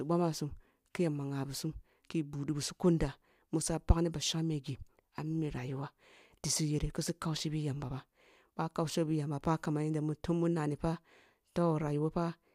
boma sum ki yamba ngha lasum ki budi bisum kunde musa pagni ba shangme ghi ah mimi yayuwa di si yere kisi kaushi bi yamba ba ъah kausho bi yamba fa kaman yanda mu tun mun nani ta toh rayuwo fa